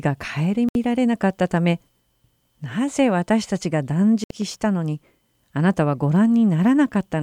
が顧みられなかったためなぜ私たちが断食したのにあなたはご覧にならなかった